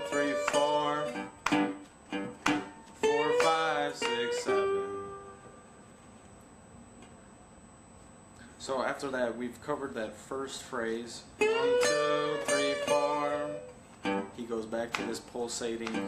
three, four. Four, five, six, seven. So after that, we've covered that first phrase. One, two, three, four. He goes back to this pulsating